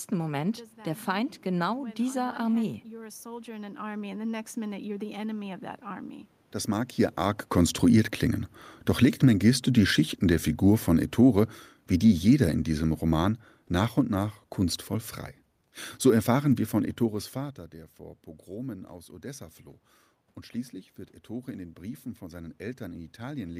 Moment der Feind genau dieser Armee? Das mag hier arg konstruiert klingen, doch legt Mengistu die Schichten der Figur von Ettore, wie die jeder in diesem Roman, nach und nach kunstvoll frei. So erfahren wir von Ettores Vater, der vor Pogromen aus Odessa floh. Und schließlich wird Ettore in den Briefen von seinen Eltern in Italien